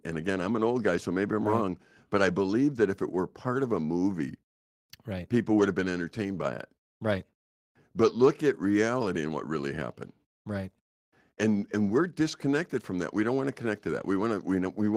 and again, I'm an old guy, so maybe I'm right. wrong, but I believe that if it were part of a movie, right, people would have been entertained by it. Right. But look at reality and what really happened. Right. And and we're disconnected from that. We don't want to connect to that. We want to we we